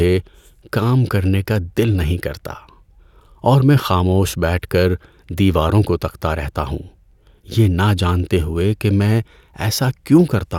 کام کرنے کا دل نہیں کرتا اور میں خاموش بیٹھ کر دیواروں کو تکتا رہتا ہوں یہ نہ جانتے ہوئے کہ میں ایسا کیوں کرتا